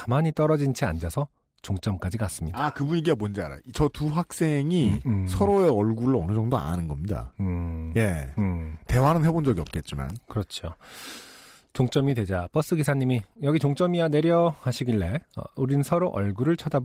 가만히 떨어진 채 앉아서 종점까지 갔습니다. 아, 그 분위기가 뭔지 알아. 저 두 학생이 음, 음. 서로의 얼굴을 어느 정도 아는 겁니다. 음, 예. 음. 대화는 해본 적이 없겠지만. 그렇죠. 종점이 되자 버스 기사님이 여기 종점이야 내려 하시길래 어, 우린 서로 얼굴을 쳐다보고